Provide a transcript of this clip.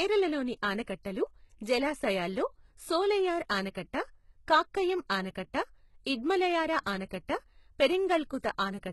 కేరళలోని ఆనకట్టలు, జలాశయాల్లో సోలైయార్ ఆనకట్ట, కాక్కయం ఆనకట్ట, ఇడ్మలయార ఆనకట్ట, పెరింగల్కుత ఆనకట్ట